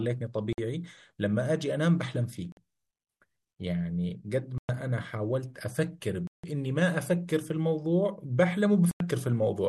طبيعي لما أجي أنام بحلم فيه يعني قد ما أنا حاولت أفكر بإني ما أفكر في الموضوع بحلم وبفكر في الموضوع